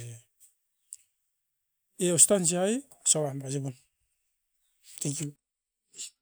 e ostan osa ai, osoam pasibun.